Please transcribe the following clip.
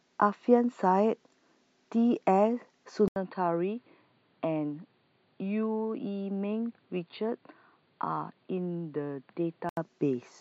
Alfian Sa'at T S Sinnathuray and EU Yee Ming Richard Are in The Database